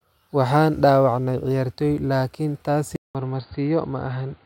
Waxaan dhaawacnay ciyaartoy laakiin taasi marmarsiiyo ma ahan."